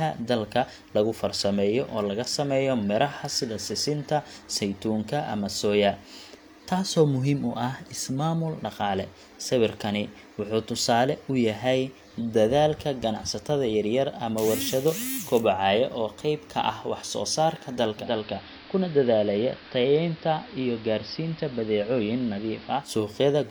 dalka lagu farsameeyo oo laga sameeyo miraha sida sisinta, saytuunka, ama soya, taasoo muhiim u ah is-maamul dhaqaale. Sawirkani wuxuu tusaale u yahay dadaalka ganacsatada yaryar ama warshado kobcaya oo qeyb ka ah wax-soosaarka dalka, kuna dadaalaya tayeynta iyo gaarsiinta badeecooyin nadiif ah suuqyada